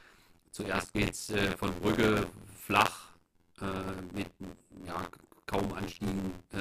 zuerst geht es äh, von Brügge flach äh, mit ja, kaum Anstiegen